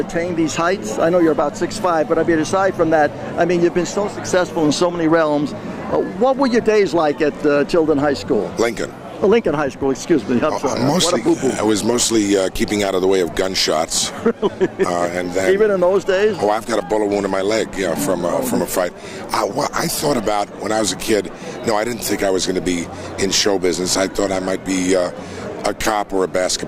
attain these heights? I know you're about 6'5", but I mean, aside from that, I mean, you've been so successful in so many realms. Uh, what were your days like at uh, Tilden High School? Lincoln. Uh, Lincoln High School, excuse me. I'm uh, sorry. mostly, I was mostly uh, keeping out of the way of gunshots. really? Uh, and then, Even in those days? Oh, I've got a bullet wound in my leg yeah, from a, uh, from a fight. I, well, I thought about when I was a kid. No, I didn't think I was going to be in show business. I thought I might be a cop or a basketball